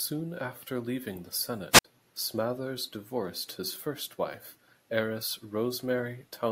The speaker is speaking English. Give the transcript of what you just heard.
Soon after leaving the Senate, Smathers divorced his first wife, heiress Rosemary